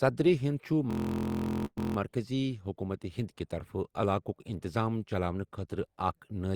صدر ہِند چھُ مرکزی حکومت ہند كہِ طرفہٕ علاقُک اِنتِظام چلاونہٕ خٲطرٕ اکھ